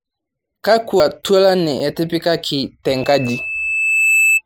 kakua tualan etipikaki tenkaji